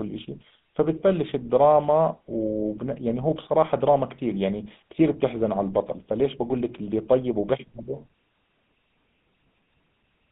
كل إشي فبتبلش الدراما وبن... يعني هو بصراحة دراما كتير يعني كتير بتحزن على البطل فليش بقول لك اللي طيب وبيحمله